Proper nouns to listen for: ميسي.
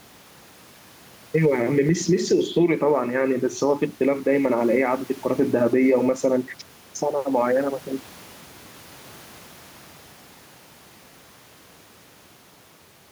ايوه يا عم ميسي ميسي اسطوري طبعا يعني بس هو في اختلاف دايما على ايه عدد الكرات الذهبيه ومثلا سنه معينه ما كانش